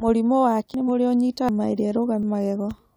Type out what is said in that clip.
Mũrimũ wa nĩ ũrĩa ũnyiitaga nyama iria irũgamĩtie magego.